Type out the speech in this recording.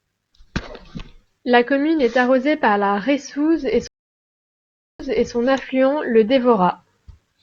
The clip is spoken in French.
La commune est arrosée par la Reyssouze et son affluent le Dévorah.